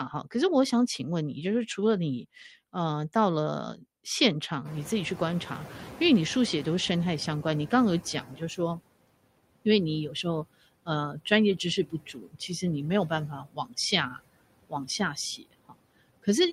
哈。可是我想请问你，就是除了你，呃，到了现场你自己去观察，因为你书写都是生态相关。你刚刚有讲，就是说，因为你有时候呃专业知识不足，其实你没有办法往下往下写哈。可是